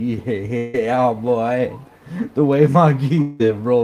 Yeah, oh boy. The way my geezer runs